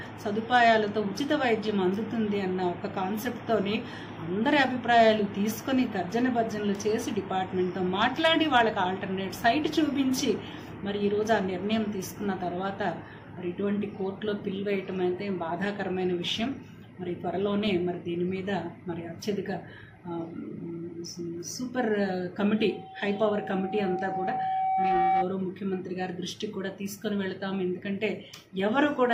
సదుపాయాలతో ఉచిత వైద్యం అందుతుంది అన్న ఒక కాన్సెప్ట్తోని అందరి అభిప్రాయాలు తీసుకొని తర్జన భర్జనలు చేసి డిపార్ట్మెంట్తో మాట్లాడి వాళ్ళకి ఆల్టర్నేట్ సైట్ చూపించి మరి ఈరోజు ఆ నిర్ణయం తీసుకున్న తర్వాత మరి ఇటువంటి కోర్టులో పిలువేయటం అయితే బాధాకరమైన విషయం మరి త్వరలోనే మరి దీని మీద మరి అత్యధిక super committee high power committee అంతా కూడా మేము గౌరవ ముఖ్యమంత్రి గారి దృష్టికి కూడా తీసుకొని వెళతాము ఎందుకంటే ఎవరు కూడా